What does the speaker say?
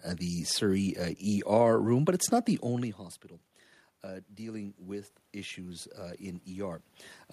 uh, the Surrey uh, ER room. But it's not the only hospital. Uh, dealing with issues uh, in ER.